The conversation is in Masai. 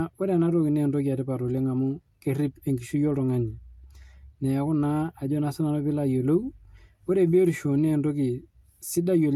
ore ene toki naa entoki etipat oleng' amuu kerrip enkishui oltung'ani, neeku naa ajo naa sinanu pee ilo ayolou, ore biotisho naa entoki sidai